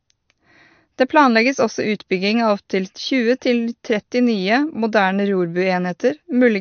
Det planlegges også utbygging av opptil 20 til 30 nye, moderne rorbuenheter,